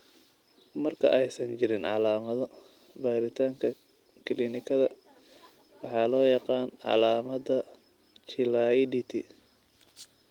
Marka aysan jirin calaamado, baaritaanka kiliinikada waxaa loo yaqaan calaamadda Chilaiditi.